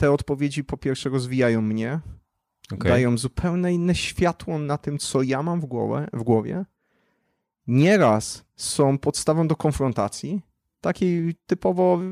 te odpowiedzi po pierwsze rozwijają mnie, Okay. Dają zupełnie inne światło na tym, co ja mam w, głowie. w głowie. Nieraz są podstawą do konfrontacji, takiej typowo,